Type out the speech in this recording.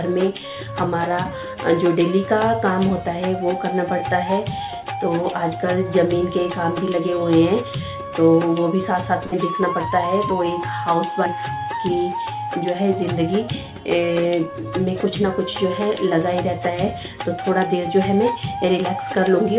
घर में हमारा जो डेली का काम होता है वो करना पड़ता है तो आजकल ज़मीन के काम भी लगे हुए हैं तो वो भी साथ साथ में देखना पड़ता है तो एक हाउस वाइफ की जो है ज़िंदगी में कुछ ना कुछ जो है लगा ही रहता है तो थोड़ा देर जो है मैं रिलैक्स कर लूँगी